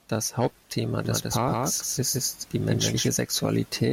Das Hauptthema des Parks ist die menschliche Sexualität